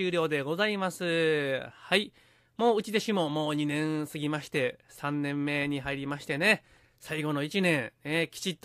了でございます。はい。もううち弟子ももう2年過ぎまして、3年目に入りましてね、最後の1年、えー、きちっと